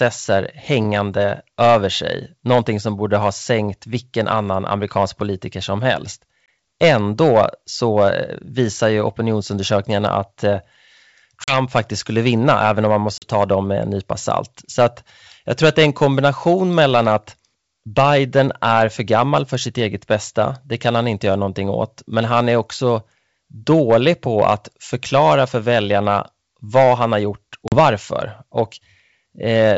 hängande över sig, någonting som borde ha sänkt vilken annan amerikansk politiker som helst. Ändå så eh, visar ju opinionsundersökningarna att eh, Trump faktiskt skulle vinna, även om man måste ta dem med en nypa salt. Så att jag tror att det är en kombination mellan att Biden är för gammal för sitt eget bästa, det kan han inte göra någonting åt, men han är också dålig på att förklara för väljarna vad han har gjort och varför. Och eh,